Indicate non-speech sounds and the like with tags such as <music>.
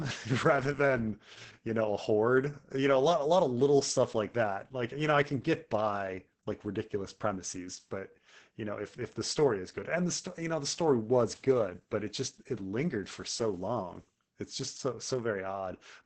<laughs> rather than you know a horde. You know, a lot a lot of little stuff like that. Like you know, I can get by like ridiculous premises, but you know, if if the story is good and the sto- you know the story was good, but it just it lingered for so long. It's just so so very odd.